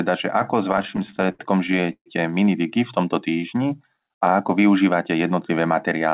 teda, že ako s vašim stredkom žijete minitiky v tomto týždni a ako využívate jednotlivé materiály.